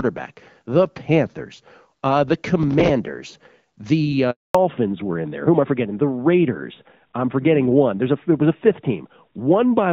quarterback. The Panthers, uh, the Commanders, the uh, Dolphins were in there. Who am I forgetting? The Raiders. I'm forgetting mm-hmm. one. There's a there was a fifth team. One by